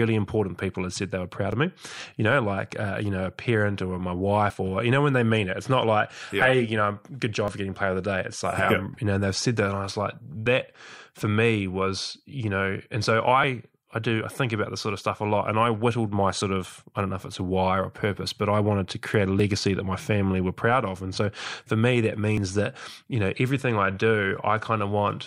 important people had said they were proud of me you know like uh, you know a parent or my wife or you know when they mean it it's not like yeah. hey you know good job for getting player of the day it's like um, yeah. you know they've said that and i was like that for me was you know and so i I do, I think about this sort of stuff a lot. And I whittled my sort of, I don't know if it's a why or a purpose, but I wanted to create a legacy that my family were proud of. And so for me, that means that, you know, everything I do, I kind of want,